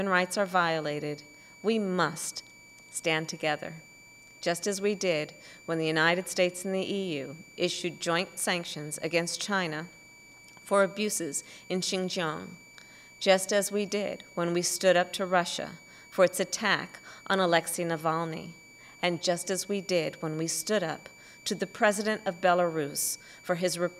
rights are violated, we must stand together, just as we did when the United States and the EU issued joint sanctions against China for abuses in Xinjiang just as we did when we stood up to Russia for its attack on Alexei Navalny, and just as we did when we stood up to the president of Belarus for his